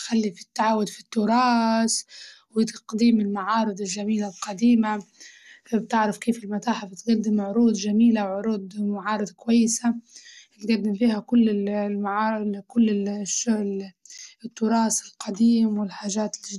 تخلي في تعاود في التراس، وتقديم المعارض الجميلة القديمة بتعرف كيف المتاحف تقدم عروض جميلة وعروض معارض كويسة، تقدم فيها كل ال- الم- كل ال- الش- التراس القديم والحاجات